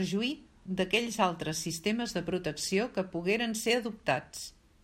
perjuí d'aquells altres sistemes de protecció que pogueren ser adoptats.